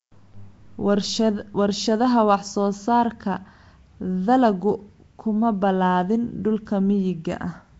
Warshadaha wax-soo-saarka dalaggu kuma balaadhin dhulka miyiga ah.